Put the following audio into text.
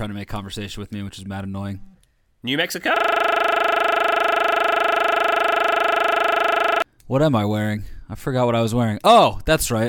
trying to make conversation with me, which is mad annoying. New Mexico? what am I wearing? I forgot what I was wearing. Oh, that's right.